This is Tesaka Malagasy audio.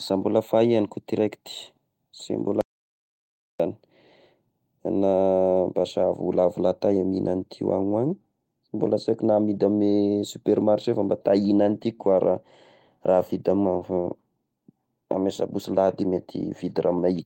sa mbola fahegniko ity raiky ity, sy mbola izagny, na mba sa olo avy lataiah mihigna an'ity agny ho agny, mbla sy haiko na amisy amy supermarcher fa mba ta hihigna an'ity ko raha raha afidy amign'any io fa amy sabosy lahady io mety hividy raha mahita.